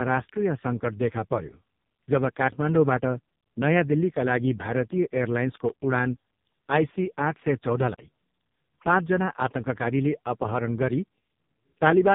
राष्ट्रिय सङ्कट देखा पर्यो, जब काठमाडौँबाट नयाँ दिल्लीका लागि भारतीय एयरलाइन्सको उडान आइसी आठ सय चौधलाई पाँचजना आतङ्ककारीले अपहरण गरी तालिबान